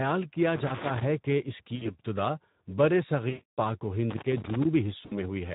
خیال کیا جاتا ہے کہ اس کی ابتدا برصغیر پاک و ہند کے جنوبی حصوں میں ہوئی ہے۔